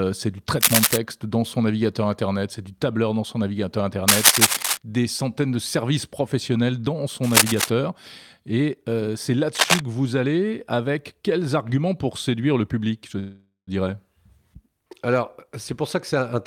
c'est du traitement de texte dans son navigateur Internet, c'est du tableur dans son navigateur Internet, c'est des centaines de services professionnels dans son navigateur, et c'est là-dessus que vous allez avec quels arguments pour séduire le public, je dirais alors, c'est pour ça que c'est intéressant